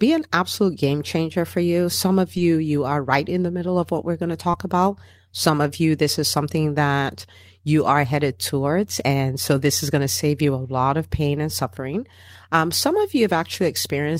be an absolute game changer for you. Some of you, you are right in the middle of what we're going to talk about. Some of you, this is something that you are headed towards. And so this is going to save you a lot of pain and suffering. Um, some of you have actually experienced